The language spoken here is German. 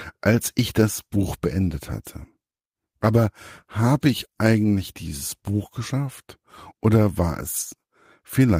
als ich das Buch beendet hatte. Aber habe ich eigentlich dieses Buch geschafft? Oder war es vielleicht